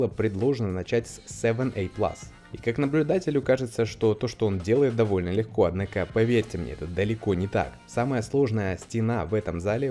предложено начать с 7A+. И как наблюдателю кажется, что то, что он делает, довольно легко, однако поверьте мне, это далеко не так. Самая сложная стена в этом зале